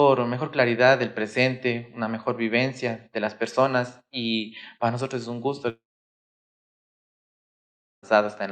mejor claridad del presente, una mejor vivencia de las personas y para nosotros es un gusto lanzado, hasta en